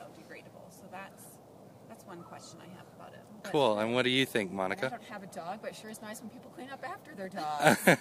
biodegradable. So that's that's one question I have about it. But cool. And what do you think, Monica? I don't have a dog, but sure is nice when people clean up after their dog. I